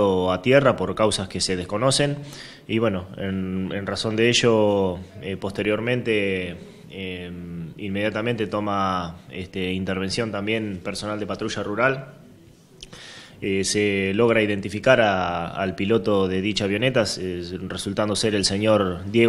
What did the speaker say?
a tierra por causas que se desconocen. Y bueno, en, razón de ello, posteriormente em, inmediatamente toma este, intervención también personal de patrulla rural eh, se logra identificar al piloto de dicha avioneta, resultando ser el señor Diego